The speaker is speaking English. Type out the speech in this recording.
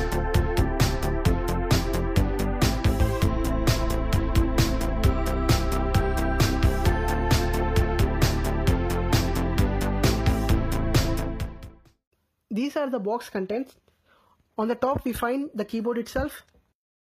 these are the box contents. On the top we find the keyboard itself,